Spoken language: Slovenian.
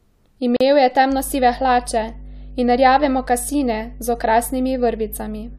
Imel je temno sive hlače in rjave mokasine z okrasnimi vrvicami.